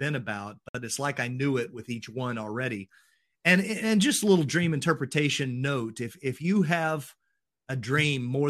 been about, but it's like I knew it with each one already. And and just a little dream interpretation note: if if you have a dream more